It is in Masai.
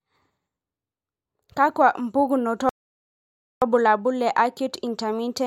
Kakwa mpukunot wobulabul le Acute intermittent